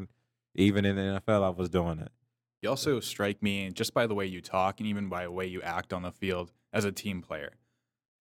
even in the NFL, I was doing it. You also strike me just by the way you talk and even by the way you act on the field as a team player.